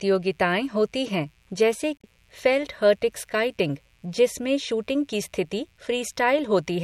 प्रतियोगिताएँ होती हैं, जैसे फ़ेल्टहर्टिगस्काईटिंग, जिसमें शूटिंग की स्थिति फ़्रीस्टाइल होती